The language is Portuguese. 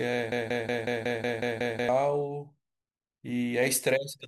é, social e é estresse do